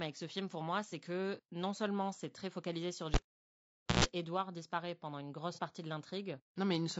avec ce film pour moi, c'est que non seulement c'est très focalisé sur Edward disparaît pendant une grosse partie de l'intrigue. Non, mais il ne se